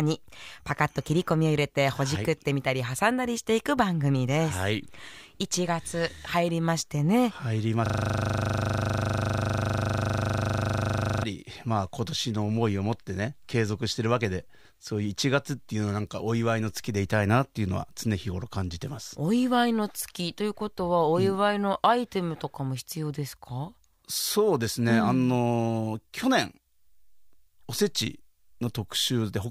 にパカッと切り込みを入れてほじくってみたり挟んだりしていく番組です。はい、1月入りましてね入りまり、まあ、今年の思いを持ってね継続してるわけでそういう1月っていうのはなんかお祝いの月でいたいなっていうのは常日頃感じてますお祝いの月ということはお祝いのアイテムとかも必要ですか、うんそうですね、うん、あの去年おせちの特集で北